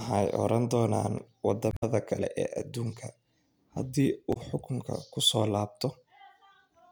Maxay odhan doonaan wadamada kale ee aduunka hadii xukunka kusoo laabto?